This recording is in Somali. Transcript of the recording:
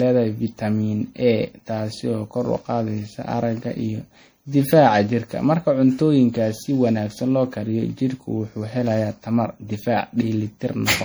ledahay vitamin A tasi oo kor uqadeysa araga iyoh difaca jirka marka cuntoyinkas loo kariyo si wanagsan jirka wuxu helayah tamar dfac nafaqo delitir